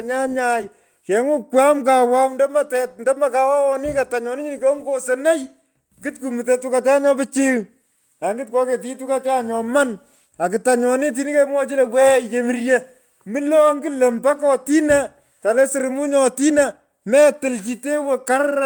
nyai. kenywon kwam kawaw. Ndomo te. ndomo kawawoni ko tanyoni nyino keonyosonoi. nyut kumutony tukuchan nyo pichiy. angit kwoketiy tukachan nyoman aa tanyoni atini kemwochinyi lowe chemuryo. mulo. ngit lo mpaka otino. atale suromunyo otino metul chi tewo koruran